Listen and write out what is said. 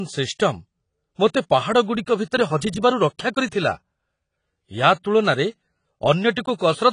system ମୋତେ ପାହାଡ଼ଗୁଡ଼ିକ ଭିତରେ ହଜି ଯିବାରୁ ରକ୍ଷା କରିଥିଲା, ୟା ତୁଳନାରେ ଅନ୍ୟଟିକୁ କସରତ୍